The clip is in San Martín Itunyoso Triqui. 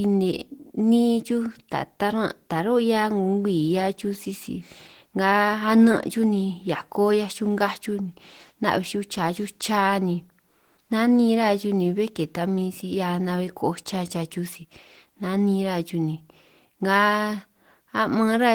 bin nne nni chuj ta taran' taj run' 'ngo 'hiaj ngwii 'hiaj chuj sisi nga anan' chuj ni hiako 'hiaj chuj ngaj chuj, ni na'bbe chuj cha chuj cha ni nanin ra chuj ni bé ke ta min si 'hia na'bbe ko'oj cha chuj si, nanin rá chuj ni nga a'man rá